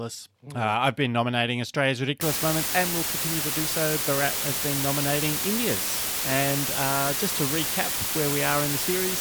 ridiculous. Mm. Uh, I've been nominating Australia's ridiculous moments and will continue to do so. Barat has been nominating India's. And uh, just to recap where we are in the series,